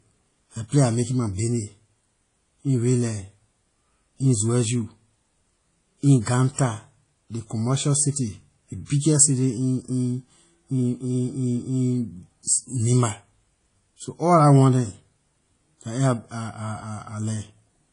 dah ley place I making my baynay in redlight in zwredu in ganta ley commercial city ley biggest city in- in- in nimba so all lah one dem dah aay I learn.